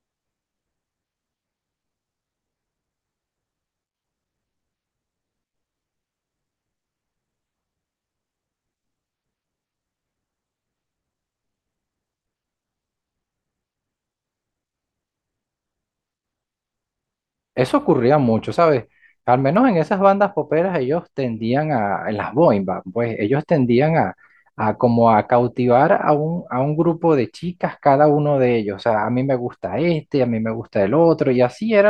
Eso ocurría mucho, ¿sabes? Al menos en esas bandas poperas ellos tendían a, en las boy band, pues ellos tendían a, a como a cautivar a un, a un grupo de chicas cada uno de ellos. O sea, a mí me gusta este, a mí me gusta el otro, y así era